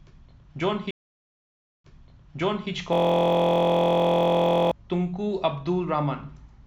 John Hitchcock Tunku Abdul Rahman